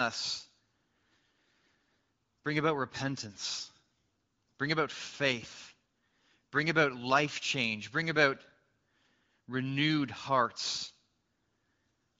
us. Bring about repentance. Bring about faith. Bring about life change. Bring about renewed hearts.